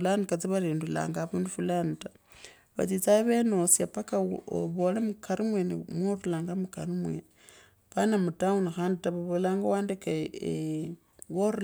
olondika vori ndwanga havandu fulani ta vatsitaa veesya mpaka vole mukani mvane mwarulonga paka mukiri mwene pana mutaani khendi ta vavolanga waandile eewovulanga